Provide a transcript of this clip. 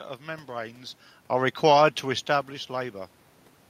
of membranes are required to establish labor.